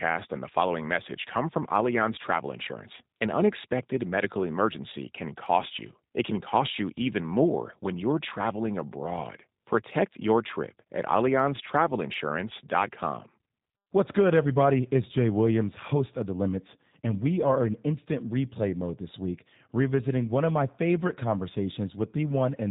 podcast and the following message come from Allianz Travel Insurance. An unexpected medical emergency can cost you. It can cost you even more when you're traveling abroad. Protect your trip at AllianzTravelInsurance.com. What's good, everybody? It's Jay Williams, host of The Limits, and we are in instant replay mode this week, revisiting one of my favorite conversations with the one and